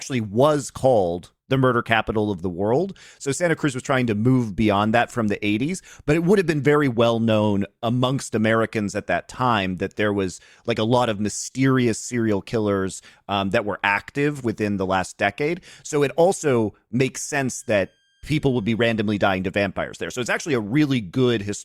actually was called the murder capital of the world so santa cruz was trying to move beyond that from the 80s but it would have been very well known amongst americans at that time that there was like a lot of mysterious serial killers um, that were active within the last decade so it also makes sense that people would be randomly dying to vampires there. So it's actually a really good